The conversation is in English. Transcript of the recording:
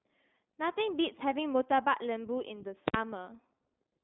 nothing beats having Murtabak Lembu in the summer